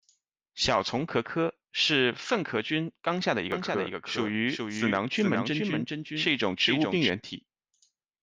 小丛壳科是粪壳菌纲下的一个科，属于子囊菌门真菌，是一种植物病原体。